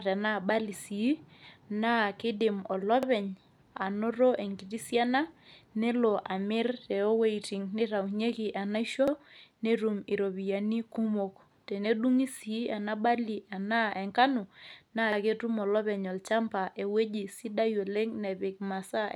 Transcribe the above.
tenaa barley sii kidim olopeny anoto enkiti siana nelo amir too wuejitin nitayuniyieki enaisho, netum iropiyiani kumok, tenedungi sii ele shampa naa ketum olopeny ewueji nepik intokitin